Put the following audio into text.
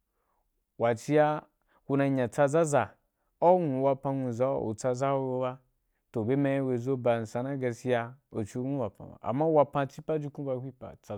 wa cia ku na nya tsaʒaʒa au nwu wapan nwuʒa’u u tsaʒa’u ku yo ba, yo be ma meʒo ba’ sansan nuna gaskiya, u ciu nwu wapan ba, ama wapan ci pajukun ba’ tsaʒa